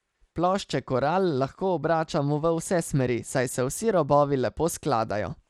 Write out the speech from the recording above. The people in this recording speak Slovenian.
Plošče Koral lahko obračamo v vse smeri, saj se vsi robovi lepo skladajo.